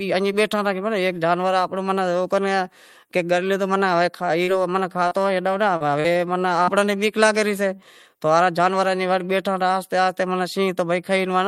بیٹھا رہیا کی ایک جانور آنپڑو جیوو کر گری لیدہو تو ماناں کھادہو ہیڈاں ہوڈاں تو ہوے آنپاں ناں بیہہ لاگی رہیو سئے ماناں شینہں اوئاں ناں کھائی ماناں